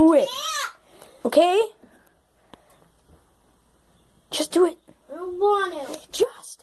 do it. Okay? Just do it. I don't want to. Just